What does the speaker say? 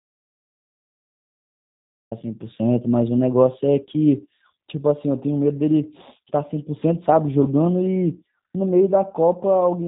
cem por cento mas o negócio é que, tipo assim, eu tenho medo dele estar cem por cento sabe? Jogando e no meio da Copa alguém